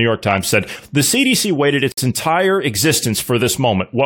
York Times said, "The CDC waited its entire existence for this moment. What